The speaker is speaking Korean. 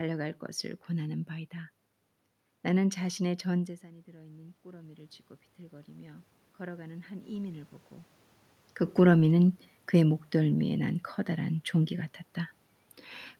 달려갈 것을 권하는 바이다. 나는 자신의 전 재산이 들어있는 꾸러미를 쥐고 비틀거리며 걸어가는 한 이민을 보고 그 꾸러미는 그의 목덜미에 난 커다란 종기 같았다.